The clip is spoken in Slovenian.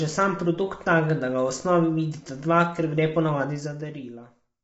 že sam produkt tak, da ga v osnovi vidita dva, ker gre ponavadi za darila.